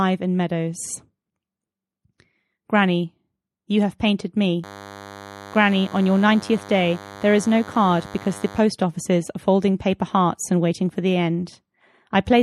in meadows. Granny, you have painted me. Granny, on your 90th day, there is no card because the post offices are folding paper hearts and waiting for the end. I place